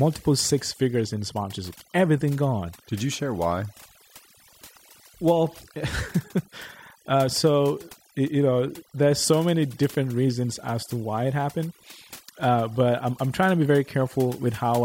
multiple six figures in sponsorship, everything gone. Did you share why? Well, uh, so you know, there's so many different reasons as to why it happened. Uh, but I'm, I'm trying to be very careful with how